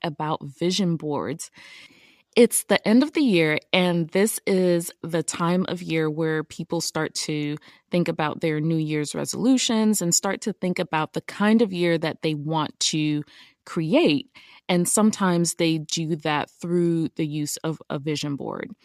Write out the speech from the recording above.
about vision boards. It's the end of the year, and this is the time of year where people start to think about their New Year's resolutions and start to think about the kind of year that they want to create. And sometimes they do that through the use of a vision board.